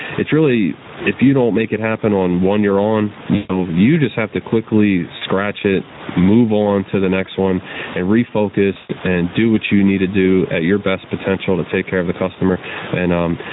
it's really if you don't make it happen on one you're on, you know, you just have to quickly scratch it move on to the next one and refocus and do what you need to do at your best potential to take care of the customer and um,